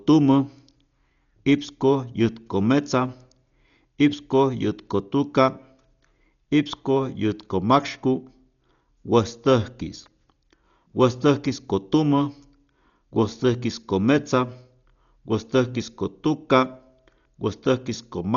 tumä i’ps ko yäjt ko metza i’ps ko yäjt ko tuka i’ps ko yäjt ko maksyku wästäjki's wäjstäjkis ko tumä wäjstäjkis ko metza wäjstäjkis ko tuka wäjstäjkis ko